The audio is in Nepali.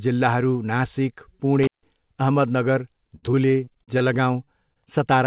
जिल्लाहरू नासिक, पुणे, अहमदनगर, धुले, जलगाँउ, सतारा,